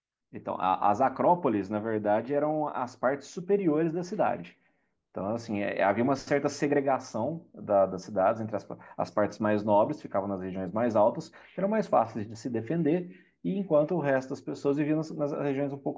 Então, a- as acrópoles, na verdade, eram as partes superiores da cidade. Então, assim, é- é, havia uma certa segregação da- das cidades entre as, pa- as partes mais nobres, ficavam nas regiões mais altas, que eram mais fáceis de se defender, e enquanto o resto das pessoas viviam nas, nas regiões um pouco